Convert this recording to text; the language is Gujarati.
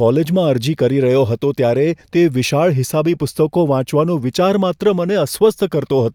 કોલેજમાં અરજી કરી રહ્યો હતો ત્યારે તે વિશાળ હિસાબી પુસ્તકો વાંચવાનો વિચાર માત્ર મને અસ્વસ્થ કરતો હતો.